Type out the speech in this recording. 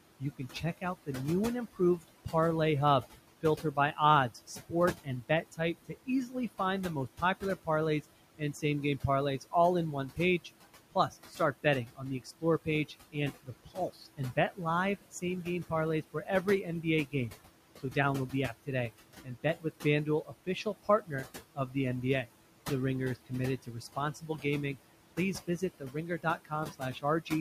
you can check out the new and improved Parlay Hub. Filter by odds, sport, and bet type to easily find the most popular parlays and same game parlays all in one page. Plus, start betting on the Explore page and the Pulse and bet live same game parlays for every NBA game. So download the app today and bet with FanDuel, official partner of the NBA. The Ringer is committed to responsible gaming. Please visit theringer.com/rg